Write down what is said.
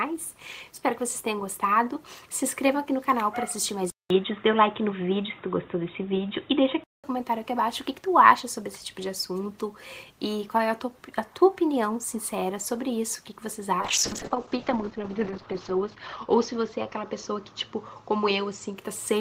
mais. Espero que vocês tenham gostado. Se inscrevam aqui no canal para assistir mais vídeos. Dê o um like no vídeo se tu gostou desse vídeo. E deixa aqui teu comentário aqui abaixo o que, que tu acha sobre esse tipo de assunto. E qual é a tua, a tua opinião sincera sobre isso. O que, que vocês acham. Se você palpita muito na vida das pessoas. Ou se você é aquela pessoa que, tipo, como eu, assim, que tá sempre